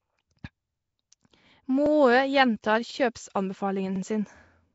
Maaø gjentar kjøpsanbefalingen sin.